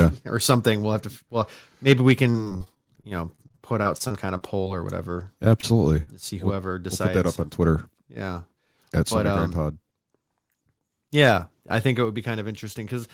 or something. We'll have to. Well, maybe we can, you know, put out some kind of poll or whatever. Absolutely. see whoever we'll, decides. We'll put that up on Twitter. Yeah. At Sunday um, Pod. Yeah, I think it would be kind of interesting because